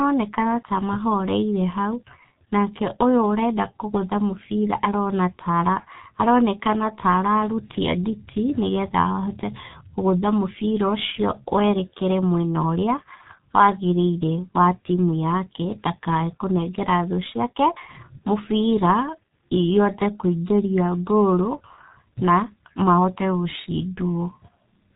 maronekana ta mahoreire hau nake ũyũ ũrenda kũgũtha mũbira, aronekana ta ararutia nditi nĩgetha ahote kũgũtha mũbira ũcio werekere mwena ũrĩa wagĩrĩire wa timu yake ndakae kũnengera thũ ciake mũbira, ihote kũingĩria ngũru , na mahote gũcindwo.